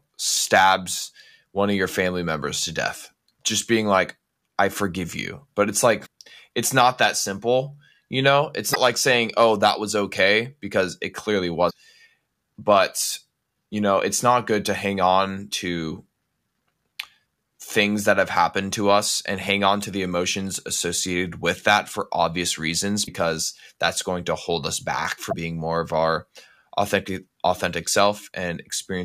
stabs one of your family members to death. Just being like, I forgive you. But it's like, it's not that simple. You know, it's like saying, oh, that was okay, because it clearly wasn't. But, you know, it's not good to hang on to things that have happened to us and hang on to the emotions associated with that for obvious reasons, because that's going to hold us back from being more of our authentic authentic self and experiencing